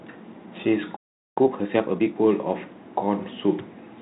she is scooped herself A big bowl of Corn Soup